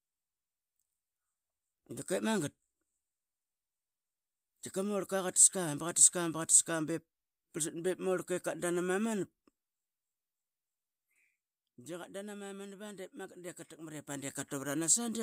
tkiqep magat tkiqa ama orlka qatasqa. bqatasqa. bqatasqa, bep parlsat da ma orlka qa tdan ama manap. iqa tdan ama manap diip qa takmat ip pati qa tu vranasa de